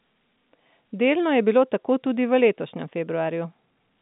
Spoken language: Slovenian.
Delno je bilo tako tudi v letošnjem februarju.